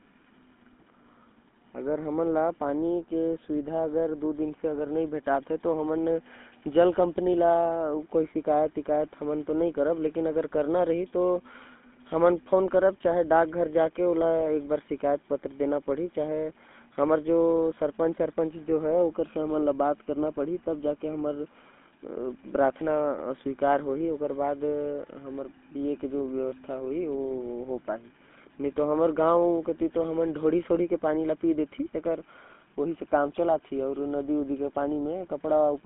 अगर हमन ला दो दिन के पानी सुविधा नहीं भेटाये तो। हमन जल कम्पनी ला तो शिकयत नहीं करब अगर करना। होही तो फ़ोन करब नहीं तो डाकघर जा कर शिकायत पत्र। लिखब सरपंच ले शिकायत करब दू दिन में हमन ला कुछ नहीं होही। हमन नदी के पानी में कपड़ा